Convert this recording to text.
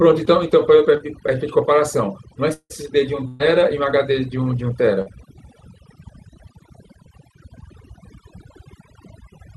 Pronto, então, então para efeito de comparação, um SSD de um tera e um HD de um de um tera